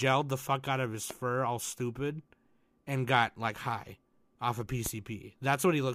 gelled the fuck out of his fur all stupid and got like high off a of PCP. That's what he looks